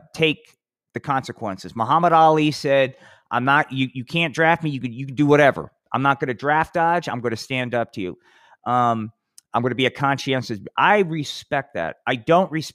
take the consequences. Muhammad Ali said, I'm not, you, you can't draft me. You can, you can do whatever. I'm not going to draft dodge. I'm going to stand up to you. Um, I'm going to be a conscientious. I respect that. I don't